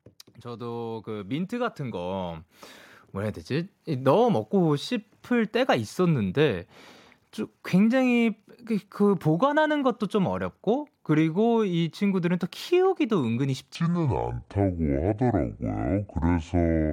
저도 그 민트 같은 거 뭐라 해야 되지? 넣어 먹고 싶을 때가 있었는데 굉장히 그, 그 보관하는 것도 좀 어렵고 그리고 이 친구들은 또 키우기도 은근히 쉽지는 않다고 하더라고요. 그래서